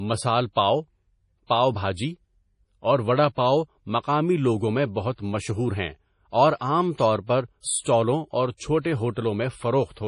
مسال پاو، پاو بھاجی، اور وڈا پاو مقامی لوگوں میں بہت مشہور ہیں اور عام طور پر اسٹالوں اور چھوٹے ہوٹلوں میں فروخت